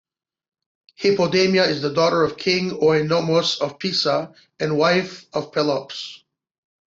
Hippodamia is the daughter of King Oenomaus of Pisa and wife of Pelops.